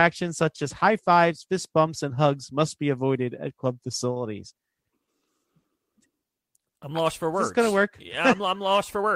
interaction, such as high fives, fist bumps, and hugs must be avoided at club facilities. I'm lost for words. It's gonna work. yeah, I'm, I'm lost for words.